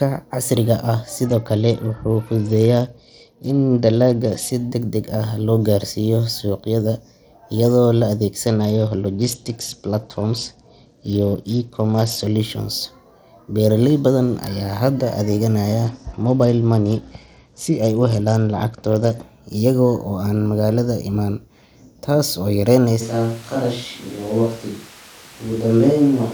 casriga ah sidoo kale wuxuu fududeeyaa in dalagga si degdeg ah loo gaarsiiyo suuqyada iyadoo la adeegsanayo logistics platforms iyo e-commerce solutions. Beraley badan ayaa hadda adeegsanaya mobile money si ay u helaan lacagtooda iyaga oo aan magaalada iman, taas oo yareyneysa kharash iyo waqti. Ugu dambeyn,